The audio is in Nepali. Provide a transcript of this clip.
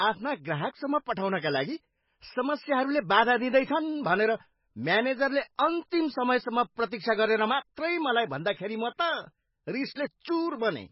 आफ्ना ग्राहकसम्म पठाउनका लागि समस्याहरूले बाधा दिँदैछन् भनेर म्यानेजरले अन्तिम समयसम्म प्रतीक्षा गरेर मात्रै मलाई भन्दाखेरि म त रिसले चुर बनेँ।